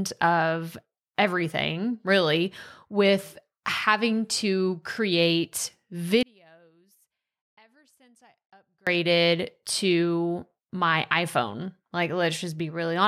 of everything, really, with having to create videos ever since I upgraded to my iPhone. Like, let's just be really